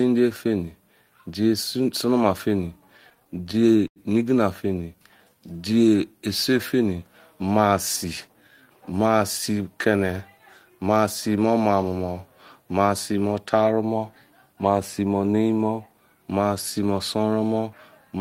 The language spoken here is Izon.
duson-run foni, die- dies- foni, masi- masi-kene, masi- mas- mo maa mu, masi mo nein, masi mo son-ron, masi mo son- dio, masi mo sono- ma, masi mo neigi na mo, masi mo esi mo, masi mo oyi mo, masi mo oyi maamu, masi mo oyi mo three, masi mo oyi mo nein, masi mo oyi mo son-ron, masi mo oyi mo son-dio, masi mo oyi mo sono-ma, masi mo oyi mo neigina, masi mo oyi mo esi, masi mo oyi, taara si-kene, taara si maamu, taara si nein, taara si son-ron, taara si sonoron, taara si sona ma, taara si neigina, taara si oyi fon esi, taara si mo oyi mo kene, taara si mo oyi mo maamu, taara si mo oyi mo, taara si mo oyi mo nein, taara si mo oyi mo son-ron, taara si mo oyi mo sona na, taara si mo oyi mo neigina, taara si mo oyi mo esi, nein si, nein si mo kene, nein si mo maamu, nein si mo three, nein si mo nein, nein si mo son-ron, nein si mo son-dio, nein si mo sonoma, nein si mo neigina,